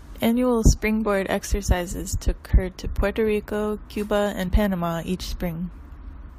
Annual "Springboard" exercises took her to Puerto Rico, Cuba, and Panama each spring.